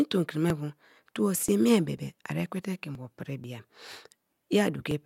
tomkri be tuo sii miem bebe ari ekwen te ke mbo pri be ai, ya doku